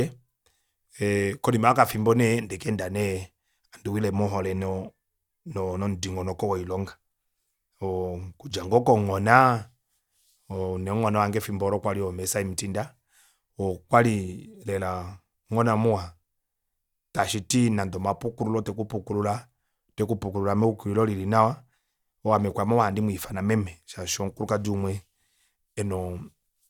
ee konima yokafimbo nee ondekenda nee handi wile mohole nomudingonoko woilonga okudja ngoo komunghona oo nee ali omunghona wange efimbo olo omeme saima thinda okwali lela omunghona muwa tashiti nande omapukululo tekupukulula ote kupukulula meyukililo lili nawa oo ame kwaame ohandi mwiifana meme shaashi omukulukadi umwe ena